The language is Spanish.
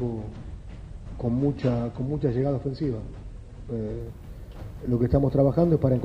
con mucha, con mucha llegada ofensiva. Eh, lo que estamos trabajando es para